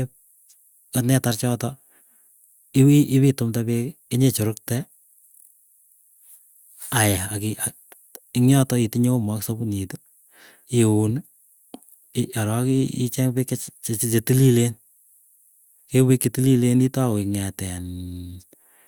Konetar chotok iwi ipitumde peeki, inyichurukte, aya aki ing yoto itinye omo ak saounit, iuni arok icheng peek che che chetililen yeipu peek chetililen itou ing'etin